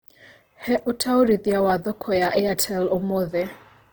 He ũtũarĩthĩa wa thoko ya Airtel ũmũthi